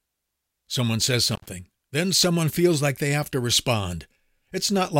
Someone says something. Then someone feels like they have to respond. It's not